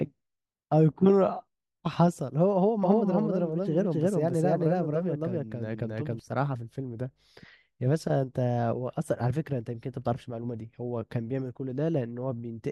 أيقونة حصل هو هو محمد رمضان مفيش غيرهم بس يعني لا إبراهيم الأبيض كان كان توب بصراحة في الفيلم ده يا باشا انت هو اصلا على فكره انت يمكن انت ما بتعرفش المعلومه دي هو كان بيعمل كل ده لان هو بينتقم